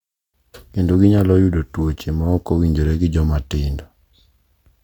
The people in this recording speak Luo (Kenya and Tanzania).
Kendo ginyalo yudo tuoche ma ok owinjore gi jomatindo.